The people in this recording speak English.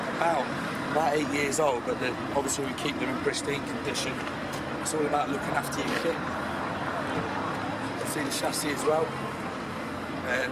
about, about eight years old, but obviously we keep them in pristine condition. It's all about looking after your kit. see the chassis as well. Uh, and